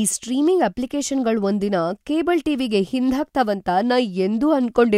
Streaming ಅಪ್ಲಿಕೇಶನ್‌ಗಳ್ ಒಂದಿನ cable ಟಿ.ವಿ.ಗೆ ಹಿಂದ್ಹಾಕ್ತಾವಂತ ನಾ ಯೆಂದೂ ಅನ್ಕೊಂಡಿರ್ಲಿಲ್ಲ.